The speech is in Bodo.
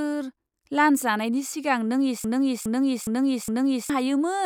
! लान्स जानायनि सिगां नों हायोमोन।